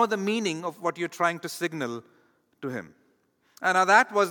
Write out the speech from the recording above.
the meaning of what you're trying to signal to him. And now that was